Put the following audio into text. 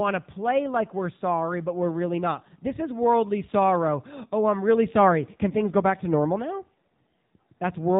want to play like we're sorry, but we're really not. This is worldly sorrow. Oh, I'm really sorry. Can things go back to normal now? That's worldly